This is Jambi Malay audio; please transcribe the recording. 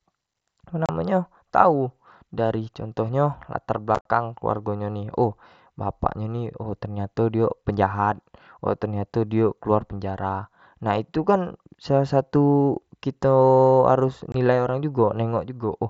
apo namo nyo tau dari contoh latar belakang keluargo nyo ni, oh bapak nyo ni ternyato penjahat. o ternyato dio keluar penjara nah itu kan salah satu kito hatus nilai orang jugo.